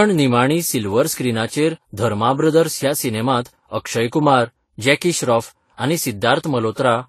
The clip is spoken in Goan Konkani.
निमाणी सिल्वर स्क्रीनाचेर धर्मा ब्रदर्स ह्या सिनेमांत अक्षय कुमार, जॅकी श्रॉफ आनी सिद्धार्थ मल्होत्रा